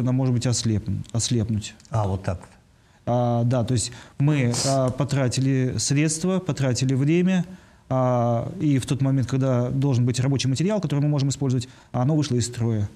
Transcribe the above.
она может быть ослеп, ослепнуть. А, вот так. А, да, то есть мы а, потратили средства, потратили время, а, и в тот момент, когда должен быть рабочий материал, который мы можем использовать, оно вышло из строя.